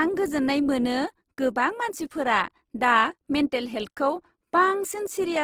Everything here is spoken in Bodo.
आं गोजोन्नाय मोनो गोबां मानसिफोरा दा मेन्टेल हेल्थखौ बांसिन